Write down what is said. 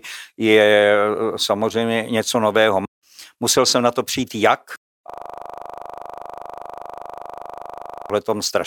je eh, samozřejmě něco nového. Musel jsem na to přijít jak, tohletom